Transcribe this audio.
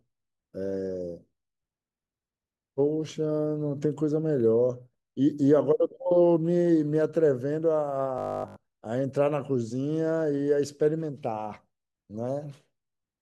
É, Poxa, não tem coisa melhor. E, e agora eu estou me, me atrevendo a, a entrar na cozinha e a experimentar, né?